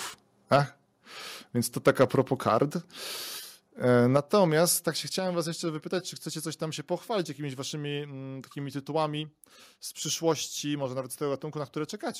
Ach. Więc to taka propo card. E, natomiast tak się chciałem was jeszcze wypytać, czy chcecie coś tam się pochwalić jakimiś waszymi m, mm, takimi tytułami z przyszłości, może nawet z tego gatunku, na które czekacie.